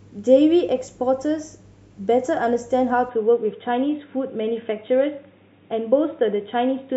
dairy exporters better understand how to work with Chinese food manufacturers and bolster the Chinese